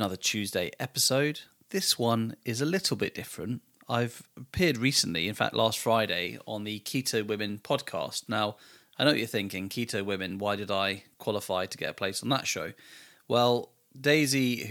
another Tuesday episode. This one is a little bit different. I've appeared recently, in fact, last Friday, on the Keto Women podcast. Now, I know what you're thinking Keto Women, why did I qualify to get a place on that show? Well, Daisy,